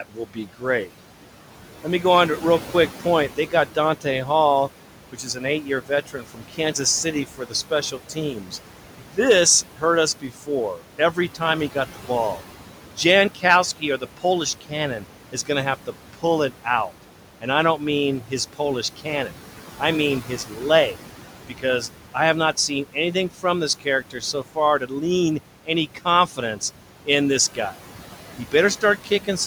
will be great. Let me go on to a real quick point. They got Dante Hall, which is an eight year veteran from Kansas City for the special teams. This hurt us before every time he got the ball. Janikowski or the Polish cannon is going to have to pull it out. And I don't mean his Polish cannon, I mean his leg, because I have not seen anything from this character so far to lean any confidence in this guy. He better start kicking some